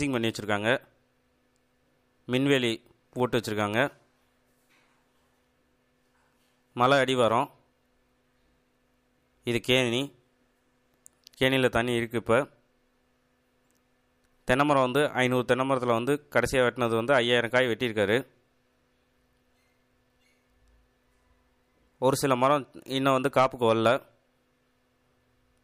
பண்ணி வச்சுருக்காங்க மின்வேலி போட்டு வச்சுருக்காங்க மலை அடிவாரம் இது கேணி கேணியில் தண்ணி இருக்குது இப்போ தென்னைமரம் வந்து ஐநூறு தென்னைமரத்தில் வந்து கடைசியாக வெட்டினது வந்து ஐயாயிரம் காய் வெட்டியிருக்காரு ஒரு சில மரம் இன்னும் வந்து காப்புக்கு வரல